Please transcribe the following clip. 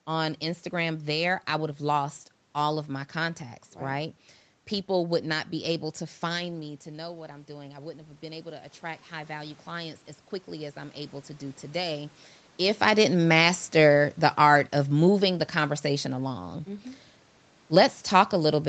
on Instagram there, I would have lost all of my contacts, right? right? people would not be able to find me to know what I'm doing. I wouldn't have been able to attract high value clients as quickly as I'm able to do today if I didn't master the art of moving the conversation along. Mm-hmm. Let's talk a little bit